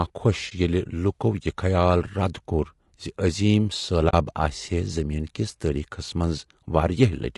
ناخوش ییٚلہ لوکو یہ خیال رد کوٚر ز عظیم سیلاب آسہے زمین کس تٲریخس میز واریاہ لٹہ